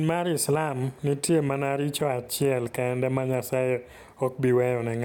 mar Islam, nitie mana richo achiel kende ma Nyasaye ok bi weyo ne